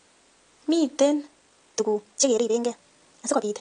miten tuguk chekeriben ke asikopit